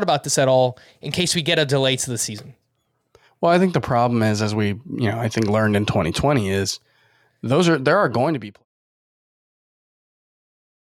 about this at all in case we get a delay to the season? Well, I think the problem is, as we, you know, I think learned in 2020 is those are, there are going to be players affected by it. I